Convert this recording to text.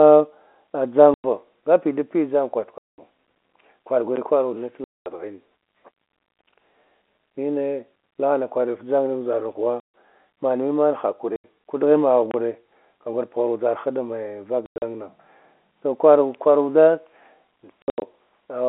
a’a jang van ga pidu piya jang kwaf kwatava kwar guri kwaruɗ nach dadghine nine la’ana kwari wud fta jana ni vjar nuk ghwa man miman hakure kudghi magha gure kagur pghar vjarha damce vak jangna tu kwalud kwarude tu